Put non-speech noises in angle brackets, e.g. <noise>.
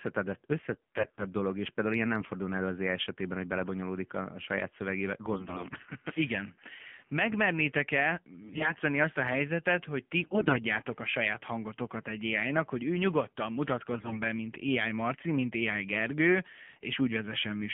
összetettebb dolog, és például ilyen nem fordul elő az ilyen esetében, hogy belebonyolódik a, a saját szövegébe, gondolom. <laughs> Igen. Megmernétek-e játszani azt a helyzetet, hogy ti odadjátok a saját hangotokat egy AI-nak, hogy ő nyugodtan mutatkozzon be, mint AI Marci, mint AI Gergő, és úgy vezessen